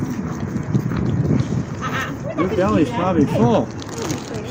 belly's probably full.